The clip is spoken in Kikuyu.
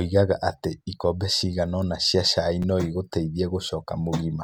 oigaga atĩ, ikombe cigana ũna cia cai no igũteithie gũcoka mũgima.